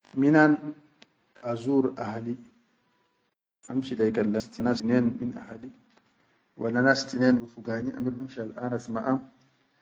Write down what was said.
minnan azur ahli, amshi kan le nas tinen min ahali, walla nas tinen min rufugani amshi alʼanas mahum,